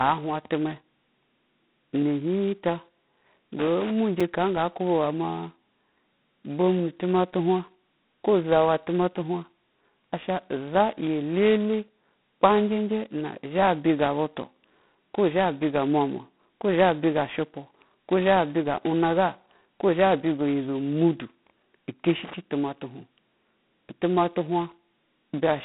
a hwn itimɛ, nɛ liig ta nga mujɛ ka nga kuba i wɛ ma ngondu itimɛ tu hwn, ko zawa timɛ tu hwn asha iyi lɛlɛ kpanjɛ njɛ na zha biga butu, ko zha bisa mua mua zha bisa shupu, ko zha ibiga hwn a ga, ko zha bisa yinzomudu ɛkɛshi chi itimɛ tu hwno, itimɛ tu hwn, itimɛ tu hwn. Ibɛ